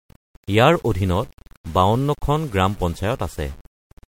ইয়াৰ অধীনত ৫২ খন গ্ৰাম পঞ্চায়ত আছে।